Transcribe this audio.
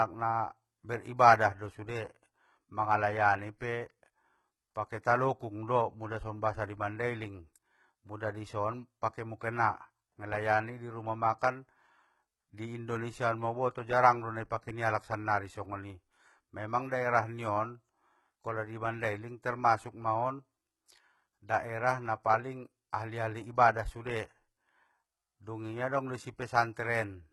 na ber ibadah do sude, mangalayani pe, pake talokung do muda songon bahasa ni mandailing, muda ison pake mukena, malayani dirumah makan, di indonesiaon nauboto jarang do nai pake nialak sannari songgoni, memang daerah nion, muda i mandailing termasuk ma on, daerah na paling ahli ahli ibadah sude. Dungi adongdoi isi pesantren,